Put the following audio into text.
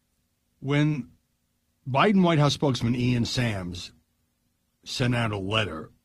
when Biden White House spokesman Ian Sams sent out a letter